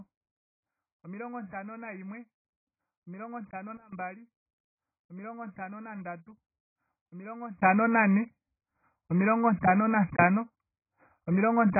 omilongo ntano nayimwe. omilongo ntano na mbali. omilongo ntano na ndatu. omilongo na ne. omilongo ntano na ntano. omilongo